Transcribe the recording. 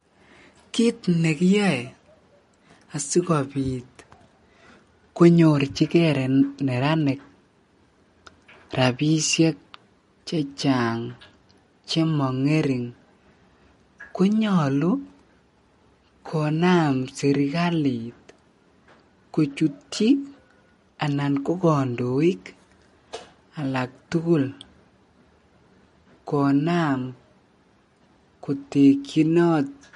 Kiit nekiyoe asikobit konyorchike neranik rabishek chechang chemo ngering konyolu konam serikalit kochutyi anan ko kondoik konaam kotekyinot